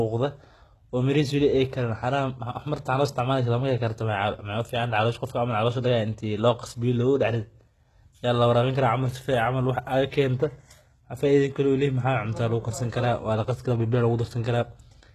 oo mirixiisa wali ay kariin, xamarta waxa loo isticmalikarta markay karto walacabi karaa, waxay uficantaxay gofka calosha marki lagaxayo inti logaso biya logadaxrido ya lawarawinkaraa sifee camal wax uga kentah, faidada kale u leyah waxa wayee cunta lagukarsankaraa, walaqasi karaa, pilipili aya lagudarsani karaa,